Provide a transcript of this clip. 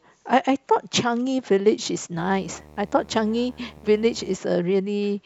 I I thought Changi Village is nice I thought Changi Village is err really